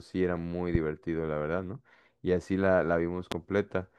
Sí, era muy divertido, la verdad, ¿no? Y así la, la vimos completa.